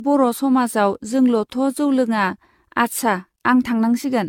बर' समाजाव जोंलथ' जौ लोङा! आस्सा आं थांनांसिगोन.